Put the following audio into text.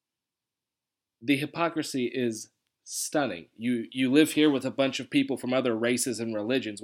the hypocrisy is stunning. You you live here with a bunch of people from other races and religions.